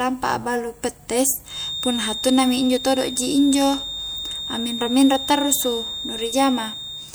lampa akbalu pettes punna hattuna mi injo todo ji injo aminro-minro tarrusu nu ri jama